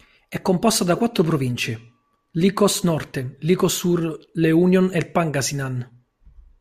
È composta da quattro province: Ilocos Norte, Ilocos Sur, La Union e Pangasinan.